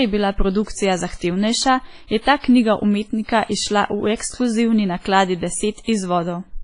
je bila produkcija zahtevnejša, je ta knjiga umetnika izšla v ekskluzivni nakladi deset izvodov.